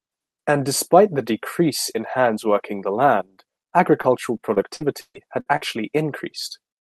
And despite the decrease in hands working the land, agricultural productivity had actually increased.